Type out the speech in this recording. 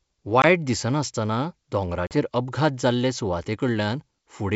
वायट दिसनासतना दोंगराचेर अपघात जाल्ले सुवातेकडल्यान फुडें